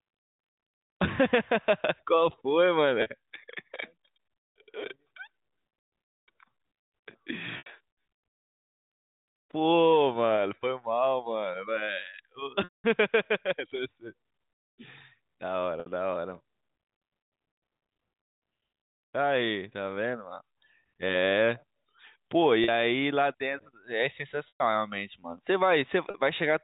Qual foi, mano? Pô, mano, foi mal, mano, velho. Da hora, da hora. Aí, tá vendo, mano? É. Pô, e aí lá dentro é sensacional, realmente, mano. Você vai, você vai chegar a